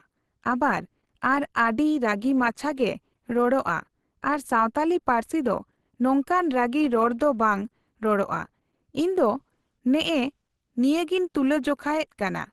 ᱟᱵᱟᱨ ᱟᱨᱚ ᱟᱰᱤ ᱨᱟᱜᱤ ᱢᱟᱪᱷᱟ ᱜᱮ ᱨᱚᱲᱚᱜᱼᱟ ᱟᱨ ᱥᱟᱣᱛᱟᱞᱤ ᱯᱟᱨᱥᱤ ᱫᱚ ᱱᱚᱝᱠᱟᱱ ᱨᱟᱜᱤ ᱨᱚᱲ ᱫᱚ ᱵᱟᱝ ᱨᱚᱲᱚᱜᱼᱟ ᱾ ᱤᱧ ᱫᱚ ᱱᱮᱜᱼᱮ ᱱᱤᱭᱟᱹᱜᱮᱧ ᱛᱩᱞᱟᱹ ᱡᱚᱠᱷᱟᱭᱮᱜ ᱠᱟᱱᱟ,